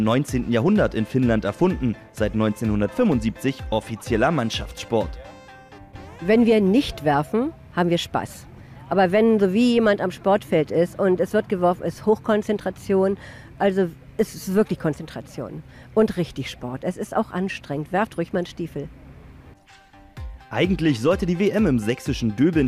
19. Jahrhundert in Finnland erfunden, seit 1975 offizieller Mannschaftssport. Wenn wir nicht werfen, haben wir Spaß. Aber wenn so wie jemand am Sportfeld ist und es wird geworfen, ist Hochkonzentration. Also es ist wirklich Konzentration und richtig Sport. Es ist auch anstrengend. Werft ruhig mal einen Stiefel. Eigentlich sollte die WM im sächsischen Döbeln